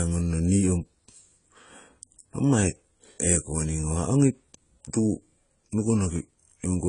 honnakonnong, nii ong nommai hekowoning ngawah, ongi ruu nukonoki ongko